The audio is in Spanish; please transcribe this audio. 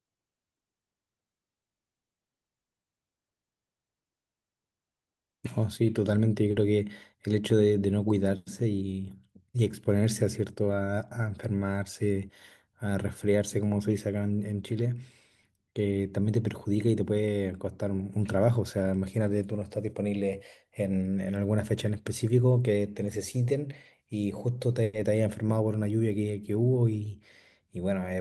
No, sí, totalmente. Yo creo que el hecho de, de no cuidarse y, y exponerse a cierto a, a enfermarse, a resfriarse, como se dice acá en en Chile. que también te perjudica y te puede costar un, un trabajo. O sea, imagínate, tú no estás disponible en, en alguna fecha en específico que te necesiten y justo te, te hayas enfermado por una lluvia que, que hubo y, y bueno, es